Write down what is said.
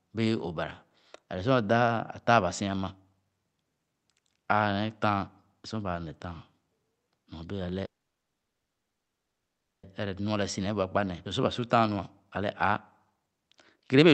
be͂e͂ ye òbarà, alẽ sor o'dã atããbasi amà, aa nee tããn sah ba neh tããn, nyorbe͂e͂ alɛ ere nu alɛ si nee bu akpà néé. sor ba su tããn nua, alɛ aa; kèrè e'e͂e͂